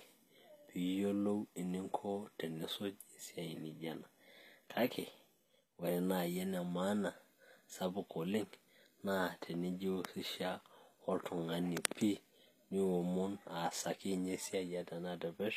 piiyiolou eninko tenisuj esiai nijo ena kake ore naaji ene maana sapuk oleng naa tenijihusisha oltung'ani pii niomon aasaki ninye esiaio ata tenaa tepesho